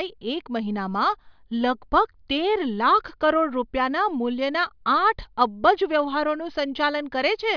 એક મહિનામાં લગભગ તેર લાખ કરોડ રૂપિયાના મૂલ્યના આઠ અબજ વ્યવહારોનું સંચાલન કરે છે.